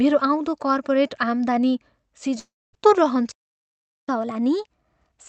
मेरो आउँदो कर्पोरेट आम्दानी सिजन कस्तो रहन्छ होला नि? साह्रै